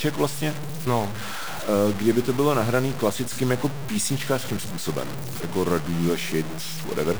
vlastně. No. Eh, kdyby to bylo nahrané klasickým jako písničkářským způsobem, jako radu za shit, whatever,